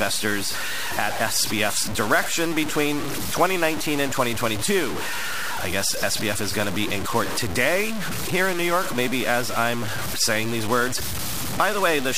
investors at SBF's direction between 2019 and 2022. I guess SBF is going to be in court today here in New York, maybe as I'm saying these words. By the way, the